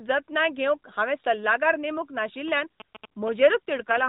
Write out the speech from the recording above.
जतनाय घेवंक हांवें सल्लागार नेमूंक नाशिल्ल्यान म्हजेरूच तिडकलां